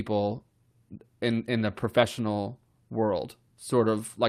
people in in the professional world? Sort of like